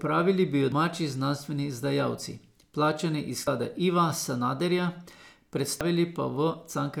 Opravili bi jo domači znanstveni izdajalci, plačani iz sklada Iva Sanaderja, predstavili pa v Cankarjevem